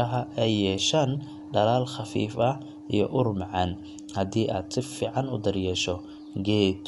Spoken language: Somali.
midhaha ay yeeshaan dhalaal khafiif ah iyo ur macaan. Haddii aad si fiican u daryeesho, geedku